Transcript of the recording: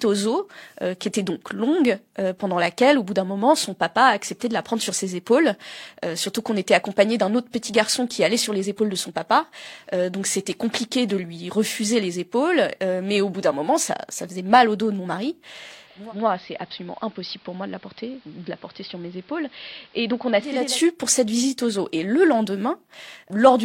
aux zoo qui était donc longue, pendant laquelle, au bout d'un moment, son papa a accepté de la prendre sur ses épaules, surtout qu'on était accompagné d'un autre petit garçon qui allait sur les épaules de son papa. donc c'était compliqué de lui refuser les épaules, mais au bout d'un moment, ça, ça faisait mal au dos de mon mari. Moi, c'est absolument impossible pour moi de la porter ou de la porter sur mes épaules. Et donc, on a cédé là-dessus pour cette visite aux eaux. Et le lendemain, lors